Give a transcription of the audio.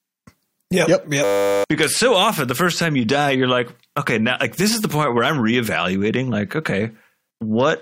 Yep, yep, yep because so often the first time you die, you're like, okay, now like this is the point where I'm reevaluating, like, okay, what